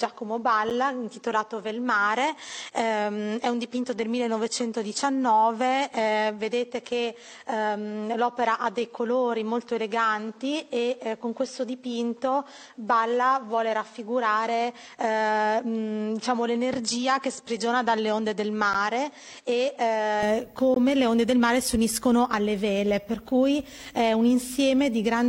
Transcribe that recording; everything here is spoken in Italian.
Giacomo Balla intitolato Velmare. Ehm, è un dipinto del 1919, eh, vedete che ehm, l'opera ha dei colori molto eleganti e eh, con questo dipinto progetto, Balla vuole raffigurare eh, diciamo, l'energia che sprigiona dalle onde del mare e eh, come le onde del mare si uniscono alle vele, per cui è un insieme di grande